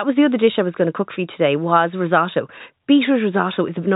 was the other dish I was going to cook for you today was risotto. Beetroot risotto is another